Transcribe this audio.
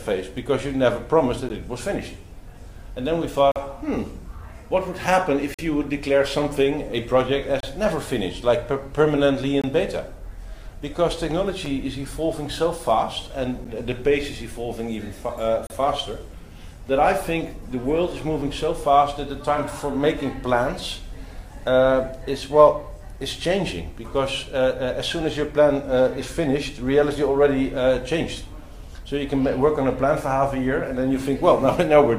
phase because you never promised that it was finished. And then we thought, hmm, what would happen if you would declare something, a project, as never finished, like per permanently in beta? Because technology is evolving so fast and the pace is evolving even fa uh, faster that I think the world is moving so fast that the time for making plans uh, is, well, is changing because uh, uh as soon as your plan uh, is finished, reality already uh, changed. So you can work on a plan for half a year, and then you think, well, now, now we're